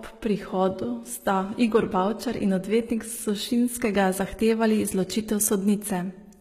prihodu sta Igor Bavčar in odvetnik Sušinskega zahtevali izločitev sodnice.